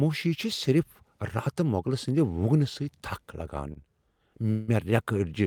خاموشی چھُ صِرف راتہٕ مۄغلہٕ سندِ وُنگنہٕ سۭتۍ تھكھ لگان ، مے٘ ریكہٕ اڈِجہِ